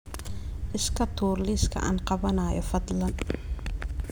iska tuur liiska aan qabanayo fadlan